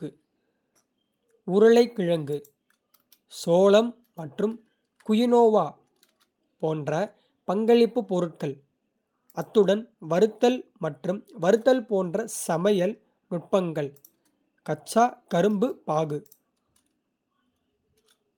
உருளைக்கிழங்கு, சோளம் மற்றும் குயினோவா போன்ற பங்களிப்பு பொருட்கள், அத்துடன் வறுத்தல் மற்றும் வறுத்தல் போன்ற சமையல் நுட்பங்கள். கச்சா கரும்பு பாகு.